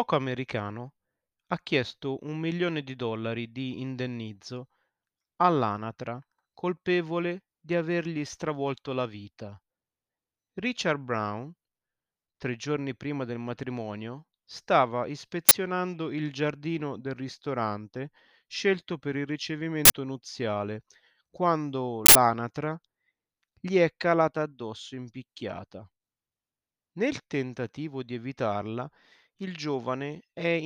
americano ha chiesto un milione di dollari di indennizzo all'anatra colpevole di avergli stravolto la vita. Richard Brown, tre giorni prima del matrimonio, stava ispezionando il giardino del ristorante scelto per il ricevimento nuziale, quando l'anatra gli è calata addosso in picchiata. Nel tentativo di evitarla, il giovane è